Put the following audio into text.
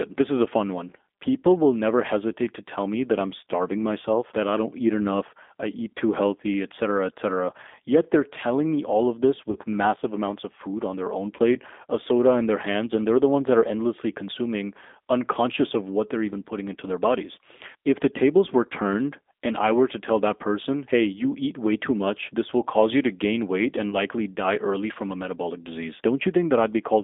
This is a fun one people will never hesitate to tell me that I'm starving myself, that I don't eat enough, I eat too healthy, etc., etc. Yet they're telling me all of this with massive amounts of food on their own plate, a soda in their hands, and they're the ones that are endlessly consuming, unconscious of what they're even putting into their bodies. If the tables were turned and I were to tell that person, hey, you eat way too much, this will cause you to gain weight and likely die early from a metabolic disease, don't you think that I'd be called